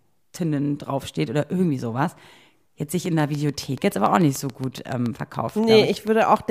draufsteht oder irgendwie sowas, jetzt sich in der Videothek jetzt aber auch nicht so gut ähm, verkauft. Nee, ich. ich würde auch